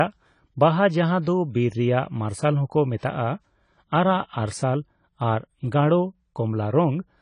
ᱵᱟᱦᱟ ᱡᱟᱦᱟᱸ ᱫᱚ ᱵᱤᱨ ᱨᱮᱭᱟᱜ ᱢᱟᱨᱥᱟᱞ ᱦᱚᱠᱚ ᱢᱮᱛᱟᱜᱼᱟ, ᱟᱨᱟᱜ ᱟᱨᱥᱟᱞ ᱟᱨ ᱜᱟᱲᱚ ᱠᱚᱢᱞᱟ ᱨᱚᱝ